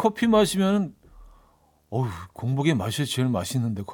커피 마시면 어우, 공복에 마셔야 제일 맛있는데,